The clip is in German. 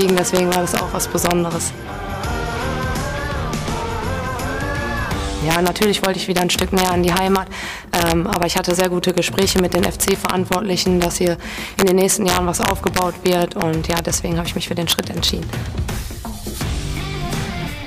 deswegen war das auch was Besonderes. Ja, natürlich wollte ich wieder ein Stück näher an die Heimat, ähm, aber ich hatte sehr gute Gespräche mit den FC-Verantwortlichen, dass hier in den nächsten Jahren was aufgebaut wird und ja, deswegen habe ich mich für den Schritt entschieden.